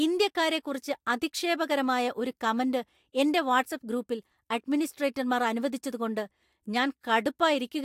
ഇന്ത്യക്കാരെക്കുറിച്ച് അധിക്ഷേപകരമായ ഒരു കമന്‍റ് എന്‍റെ വാട്ട്‌സ്ആപ്പ് ഗ്രൂപ്പിൽ അഡ്മിനിസ്ട്രേറ്റർമാർ അനുവദിച്ചതുകൊണ്ട് ഞാൻ കടുപ്പായിരിക്കുകാ.